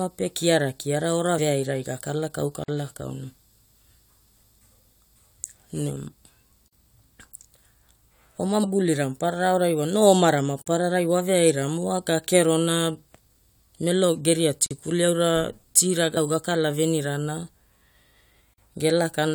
pe kiara kiara ora veairai gakalakau kalakauna. Ne oma magulira maparara aorai wa no omara mapararai wa waveairamo wa, gakerona melo geria tikuli aura teara eau gakala venirana, gelakana,